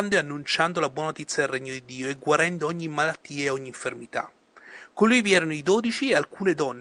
e annunciando la buona notizia del regno di Dio e guarendo ogni malattia e ogni infermità. Con lui vi erano i dodici e alcune donne